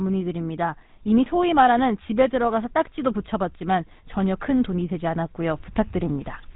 문의드립니다. 이미 소위 말하는 집에 들어가서 딱지도 붙여봤지만 전혀 큰 돈이 되지 않았고요. 부탁드립니다.